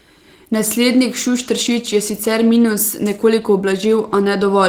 Naslednik Šušteršič je sicer minus nekoliko ublažil, a ne dovolj.